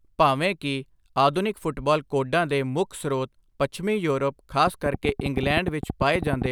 ਭਾਵੇਂ ਕਿ, ਆਧੁਨਿਕ ਫੁੱਟਬਾਲ ਕੋਡਾਂ ਦੇ ਮੁੱਖ ਸਰੋਤ ਪੱਛਮੀ ਯੂਰਪ, ਖ਼ਾਸ ਕਰਕੇ ਇੰਗਲੈਂਡ ਵਿੱਚ ਪਾਏ ਜਾਂਦੇ